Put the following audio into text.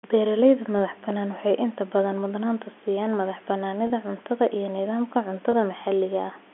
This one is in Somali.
Beeralayda madax-bannaani waxay inta badan mudnaanta siiyaan madaxbannaanida cuntada iyo nidaamka cuntada maxalliga ah.